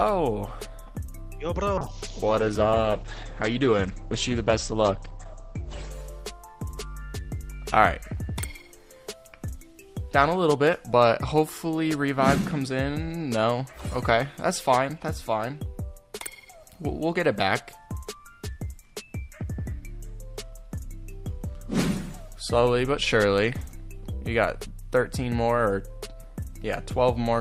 Yo. Yo, bro. What is up? How you doing? Wish you the best of luck. All right. Down a little bit, but hopefully revive comes in. No. Okay. That's fine. That's fine. We'll, we'll get it back. Slowly but surely. You got 13 more or yeah, 12 more